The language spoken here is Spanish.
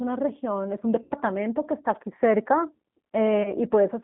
una región, es un departamento que está aquí cerca eh, y puedes